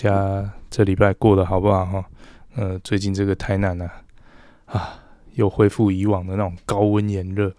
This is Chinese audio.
家这礼拜过得好不好哈？呃，最近这个台南呢，啊，又恢复以往的那种高温炎热，